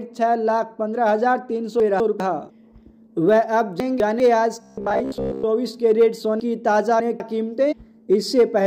rate छः लाख पंद्रह हज़ार तीन सौ रुपये रहा वह अब जानेंगे आज के 22 और 24 के रेट सोने की ताज़ा कीमतें इससे